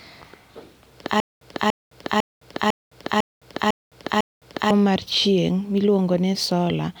mar chieng' miluongo ni solar